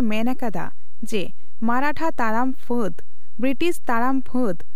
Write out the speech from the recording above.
ᱢᱮᱱ ᱟᱠᱟᱫᱟ ᱡᱮᱹ ᱢᱟᱨᱟᱴᱷᱟ ᱛᱟᱲᱟᱢ ᱯᱷᱟᱹᱫ ᱵᱨᱤᱴᱤᱥ ᱛᱟᱲᱟᱢ ᱯᱷᱟᱹᱫ